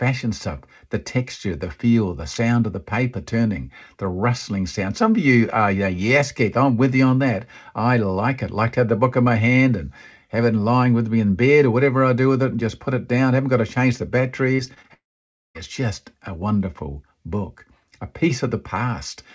fashioned stuff the texture, the feel, the sound of the paper turning, the rustling sound. Some of you are, you know, yes, Keith, I'm with you on that. I like it. Like to have the book in my hand and have it lying with me in bed or whatever I do with it and just put it down. Haven't got to change the batteries, haven't It's just a wonderful book, a piece of the past